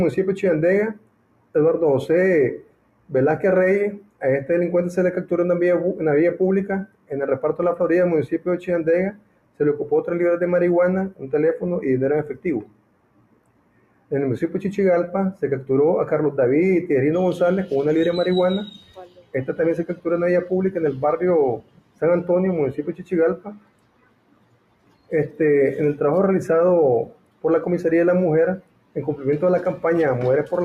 municipio de Chinandega, Eduardo José Velázquez Reyes, a este delincuente se le capturó en una vía, la vía pública en el reparto de la Florida, municipio de Chinandega, se le ocupó otra libras de marihuana, un teléfono y dinero en efectivo. En el municipio de Chichigalpa se capturó a Carlos David y Tierino González con una libra de marihuana. Esta también se capturó en una vía pública en el barrio San Antonio, municipio de Chichigalpa. Este, en el trabajo realizado por la Comisaría de la Mujer, en cumplimiento de la campaña Mujeres por